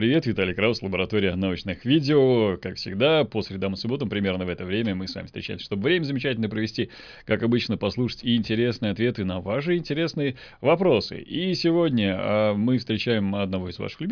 привет! Виталий Краус, лаборатория научных видео. Как всегда, по средам и субботам примерно в это время мы с вами встречаемся, чтобы время замечательно провести, как обычно, послушать интересные ответы на ваши интересные вопросы. И сегодня а, мы встречаем одного из ваших